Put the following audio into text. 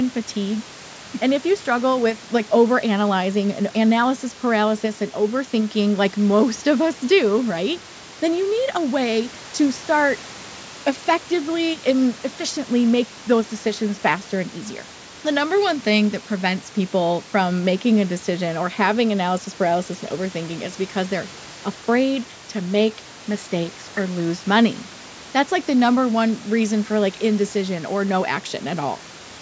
fatigue, and if you struggle with like over analyzing and analysis paralysis and overthinking, like most of us do, right? Then you need a way to start effectively and efficiently make those decisions faster and easier. The number one thing that prevents people from making a decision or having analysis paralysis and overthinking is because they're afraid to make mistakes or lose money. That's like the number one reason for like indecision or no action at all.